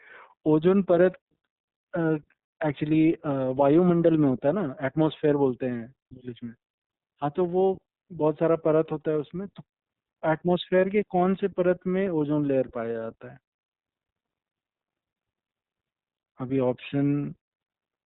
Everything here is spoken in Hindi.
ओजोन परत एक्चुअली वायुमंडल में होता है ना एटमॉस्फेयर बोलते हैं इंग्लिश में हाँ तो वो बहुत सारा परत होता है उसमें तो एटमॉस्फेयर के कौन से परत में ओजोन लेयर पाया जाता है अभी ऑप्शन